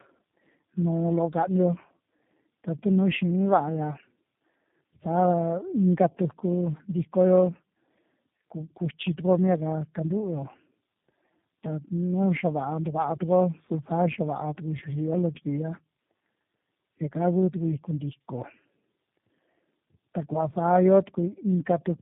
nuu loo kaniyo, ta tu nuu xii vaaya saa ra inka tuku ntikoyo ku- kuchi tukuyo mia'ka kantuuyo ta nu xia va'a tukua tukuyo su saa xia va'a tuku, xia xiiyo loo tikui'a, yaka kutuku iku ntiko. Ta kuva saa yo tuku inka tuku